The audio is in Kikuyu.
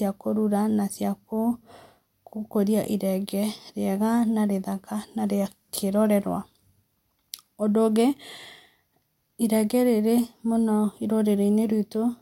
ciakũrura naciagũkũria irenge rĩega na rĩthaka na rĩa kĩrorerwa. Ũndũ ũngĩ, irenge rĩrĩ rũrĩrĩ-inĩ ruitũ